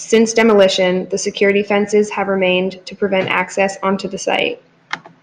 Since demolition, the security fences have remained to prevent access onto the site.